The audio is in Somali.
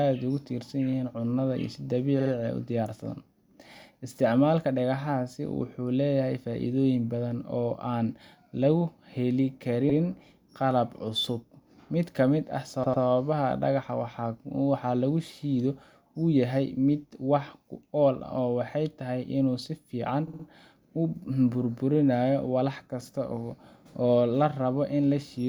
aad ugu tiirsan in ay cunada si dabiici ah u diyaarsadaan. Isticmaalka dhagaxaasi wuxuu leeyahay faa’iidooyin badan oo aan lagu heli karin qalabka cusub. Mid ka mid ah sababaha ay dhagaxa wax lagu shiido u yahay mid wax ku ool ah waxay tahay inuu si fiican u burburiyaa walax kasta oo la rabo in la shiido